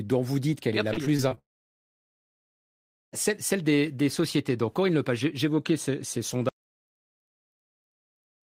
dont vous dites qu'elle est la plus celle, des, sociétés. Donc il ne pas j'évoquais ces, sondages